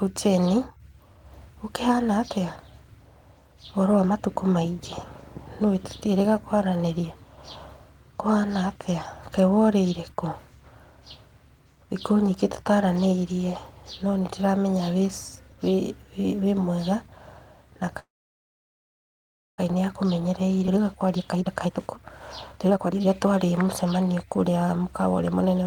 Jane, gũkĩhana atĩa, ũhoro wa matukũ maingĩ? Nĩũĩ tũtiĩrĩga kwaranĩria, kũhana atĩa? Kaĩ worĩire kũ? Thikũ nyingĩ tũtaranĩirie, no nĩndĩramenya wĩ wĩ mwega, na Ngai níakũmenyereire, nĩtwĩrĩga kwaria kahinda kahĩtũku. Twĩrĩga kwaria rĩrĩa twarĩ mũcemanio kũrĩa mũkawa mũnene